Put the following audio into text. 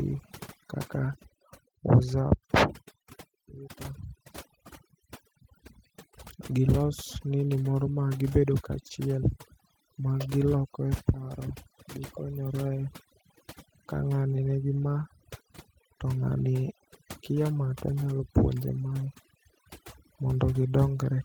kaka whatsapp, twitter, gilos nini moro magibedo kachiel magilokoe paro gikonyore ka ng'ani nigima to ng'ani kia maa tonyalo puonje mae mondo gidongre